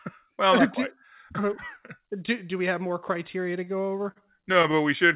well, do, uh, do, do we have more criteria to go over? No, but we should